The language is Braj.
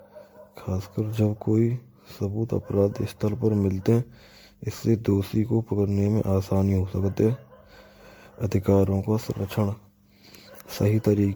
khaskar jab koi saboot apradh sthal per milte hain isase doshi ko pakdane mein aasani ho sakat hai. Adhikaro ka sanrakshan sahi tarike